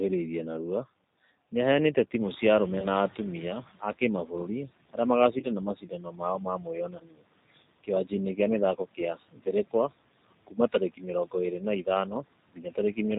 ĩrakuhĩreria narua, ....nĩhĩanĩte timũ cia arũme na atumia a kĩmabũrũri arĩa magashidana mashidano ma mwĩonanio . Kĩwanja-inĩ gĩa mĩthako dignity health thĩrikwa kuuma tarĩki mĩrongo ĩrĩ na ithano nginya tarĩki